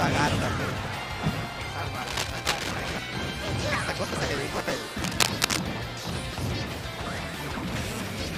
revagar también. Esta cosa se le de